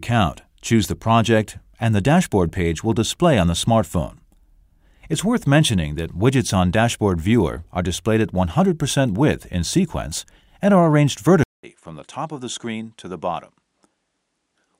account, choose the project and the dashboard page will display on the smartphone. It's worth mentioning that widgets on Dashboard Viewer are displayed at 100% width in sequence and are arranged vertically from the top of the screen to the bottom.